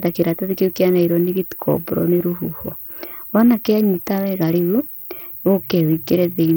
kĩratathi kĩu kĩa naironi gĩtikũmbũrwo nĩ rũhuho. Wona kĩanyita wega rĩu, ũke wĩkĩre thĩiniĩ